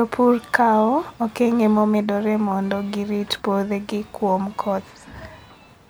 Jopur kawo okenge momedore mondo girit puothegi kuom koth.